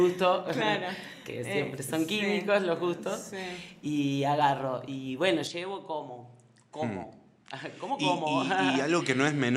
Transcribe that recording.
gusto, que eh, siempre son químicos los gustos. Y agarro, y bueno, llevo como, como. Hmm. como como... Y, algo que no es